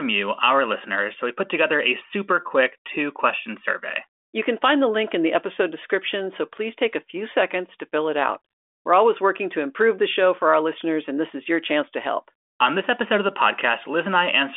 from you, our listeners, so we put together a super quick two question survey. You can find the link in the episode description, so please take a few seconds to fill it out. We're always working to improve the show for our listeners, and this is your chance to help. On this episode of the podcast, Liz and I answer